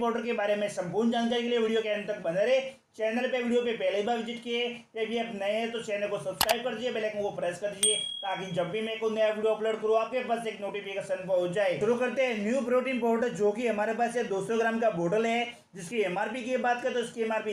powder के बारे में संपूर्ण जानकारी के लिए वीडियो के अंत तक बने रहे चैनल पे वीडियो पे पहले बार विजिट किए या भी आप नए हैं तो चैनल को सब्सक्राइब कर दीजिए बेल आइकन को प्रेस कर दीजिए ताकि जब भी मैं कोई नया वीडियो अपलोड करूँ आपके पास एक नोटिफिकेशन पहुंच जाए शुरू करते हैं न्यू प्रोटीन पाउडर जो कि हमारे पास है 200 ग्राम का बोटल है जिसकी पी की बात करें तो इसकी